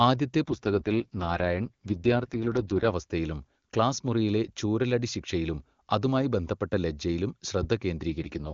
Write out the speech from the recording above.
ആദ്യത്തെ പുസ്തകത്തിൽ നാരായൺ വിദ്യാർത്ഥികളുടെ ദുരവസ്ഥയിലും, ക്ലാസ് മുറിയിലെ ചൂരലടിശിക്ഷയിലും, അതുമായി ബന്ധപ്പെട്ട ലജ്ജയിലും ശ്രദ്ധ കേന്ദ്രീകരിക്കുന്നു.